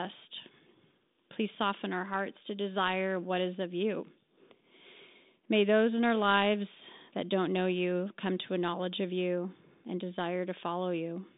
best. Please soften our hearts to desire what is of you. May those in our lives that don't know you come to a knowledge of you and desire to follow you.